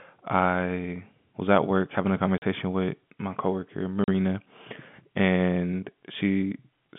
I was at work having a conversation with my coworker Marina, and she